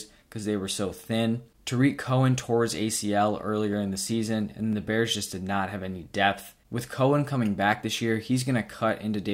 because they were so thin. Tarik Cohen tore his ACL earlier in the season, and the Bears just did not have any depth. With Cohen coming back this year, he's going to cut into David